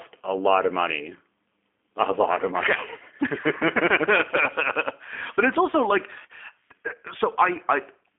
a lot of money a lot of money yeah. but it's also like uh, so I, I